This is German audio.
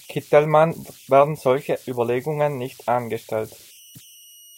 Kittelmann werden solche Überlegungen nicht angestellt.